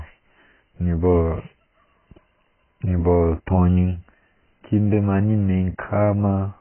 niyo niyo tɔɔnyin kin bema nin ime kama